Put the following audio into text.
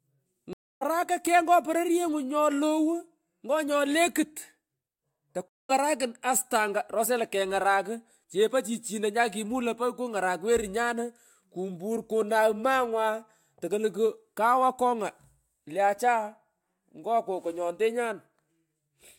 Ngaraka kegh ngo pororiengu nyo lowh ngo nyo lekut tokungarakun astanga rose lo kengarakh chepo chichino nyo kimula pegh kangarach werunyan kumpur kunagh mangwa tokulukwu kaw akonga le acha ngo kokonyontenyan.